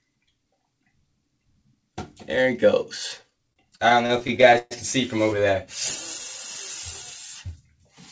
There it goes. I don't know if you guys can see from over there.